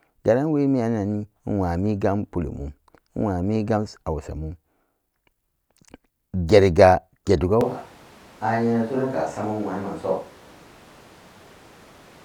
garan wemiyan nanni buni gambuli mun inwami gam inwami gam hausa mum geriga gedugawa an nye nan soran ka ama nwunum an so